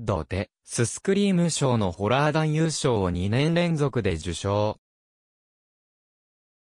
ドで、ススクリーム賞のホラー団優勝を2年連続で受賞。